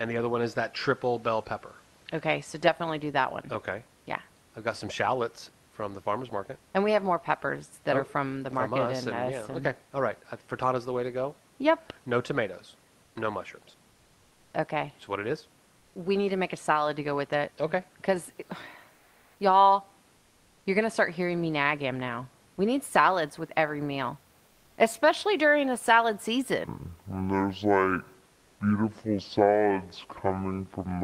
and the other one is that triple bell pepper. Okay, so definitely do that one. Okay. Yeah. I've got some shallots from the farmers market And we have more peppers that Oh, are from the market from us, and, yeah, okay, all right. I- uh, Frittata's the way to go. Yep. No tomatoes. No mushrooms. Okay. So what it is. We need to make a salad to go with it. Okay. Because, y'all, you're going to start hearing me nag him now. We need salads with every meal, especially during the salad season when there's like beautiful salads coming from the